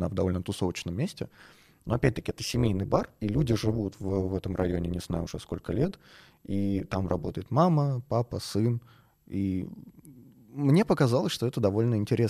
а в довольно тусовочном месте. Но опять-таки это семейный бар, и люди живут в, в этом районе не знаю уже сколько лет, и там работает мама, папа, сын, и мне показалось, что это довольно